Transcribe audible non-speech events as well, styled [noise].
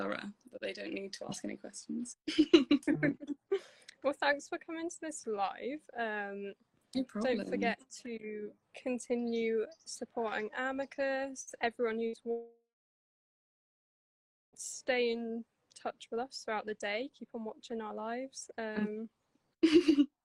Thorough, but they don't need to ask any questions [laughs] well thanks for coming to this live um, no Don't forget to continue supporting Amicus, everyone who's stay in touch with us throughout the day. Keep on watching our lives. Um, mm.